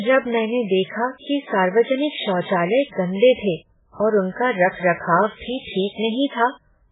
जब मैंने देखा कि सार्वजनिक शौचालय गंदे थे और उनका रखरखाव भी ठीक नहीं था